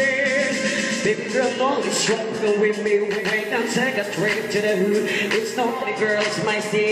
Baby girl, all is struggle with me When I take a trip to the hood It's no problem, girl, it's my city